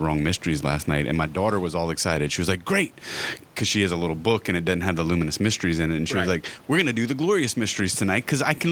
wrong mysteries last night and my daughter was all excited she was like great because she has a little book and it doesn't have the luminous mysteries in it and she right. was like we're gonna do the glorious mysteries tonight because i can